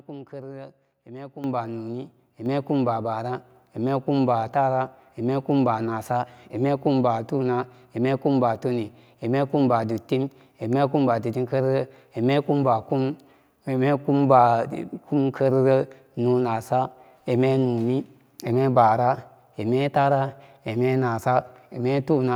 kum kerere ime kumba nóóni ime kumba báára ime kumba táára ime kumba náása ime kumba tóóna ime kumba kum ime kumba kumkerere nóó náása ime nóóni ime báára ime táára ime náása ime tóóna